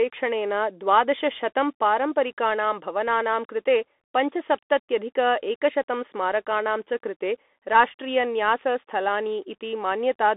द्वादशशतं पारम्परिकाणां भवनानां कृते, पञ्चसप्तत्यधिक एकशतं स्मारकाणां च कृते, राष्ट्रिय न्यास स्थलानि इति मान्यता